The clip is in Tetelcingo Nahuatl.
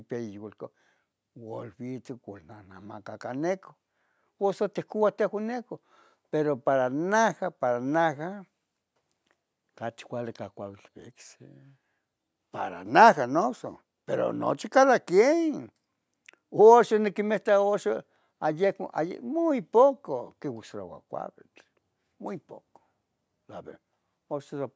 piya iyo val vitz cualnanamacah cah neco pos oticouah tehuan neco pero para najah, para najah cachi cuali ica cauitl icsi, para najah noso, pero nochi cada quien. Oxo nequemita oxo, ayecmo, ayecmo muy poco quicuis xama cuavitl, muy poco la verdad oxon